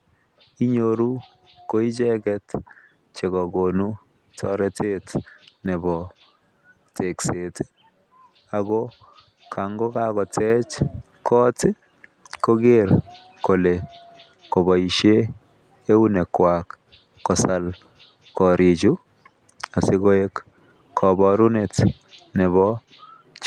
inyoru koicheket chekokonu toretet nebo tekset ago kan ko kakotej kot koker kole koboishen eunekwak kosolishen koriju asikoi kabarunet nebo